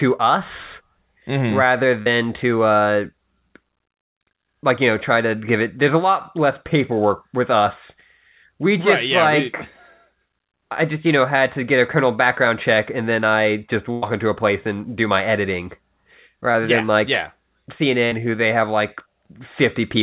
to us mm-hmm. rather than to uh, like you know try to give it. There's a lot less paperwork with us. We just right, yeah, like. I just, you know, had to get a criminal background check and then I just walk into a place and do my editing rather yeah, than like yeah. CNN, who they have like 50 people